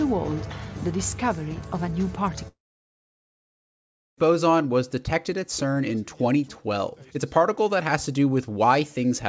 the world the discovery of a new particle. boson was detected at CERN in 2012. It's a particle that has to do with why things